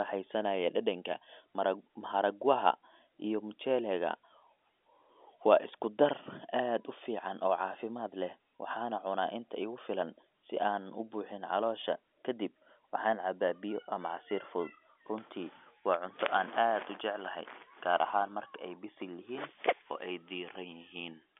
raaxaysanayo dhadhanka. Maharagwa.., Maharagwaha iyo mchele ga waa isku-dar aad u fiican oo caafimaad leh, waxaana cunaa inta igu filan, si aanan u buuxin caloosha. Ka dib, waxaan cabaa biyo ama casiir fudud. Runtii, waa cunto aan aad u jeclahay, gaar ahaan marka ay bisil yihiin oo diiran yihiin.